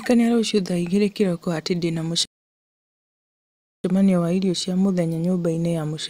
ndirikania rũciũ thaa igĩrĩ kĩroko atĩ ndĩna mũcemanio wa irio cia mũthenya nyũmba-inĩ ya